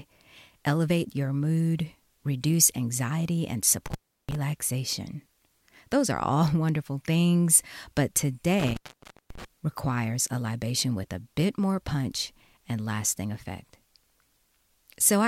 elevate your mood, reduce anxiety, and support relaxation. Those are all wonderful things, but today requires a libation with a bit more punch and lasting effect. So I